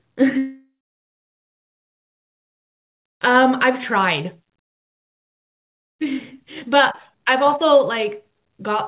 Um, I've tried. But I've also like got